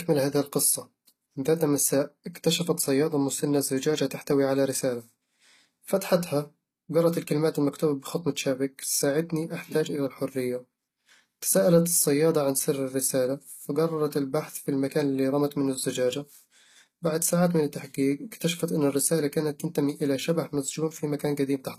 أكمل هذه القصة: ذات مساء، اكتشفت صيادة مسنة زجاجة تحتوي على رسالة. فتحتها، وقرأت الكلمات المكتوبة بخط متشابك: "ساعدني، أحتاج إلى الحرية" تساءلت الصيادة عن سر الرسالة، فقررت البحث في المكان الذي رمت منه الزجاجة بعد ساعات من التحقيق، اكتشفت أن الرسالة كانت تنتمي إلى شبح مسجون في مكان قديم تحت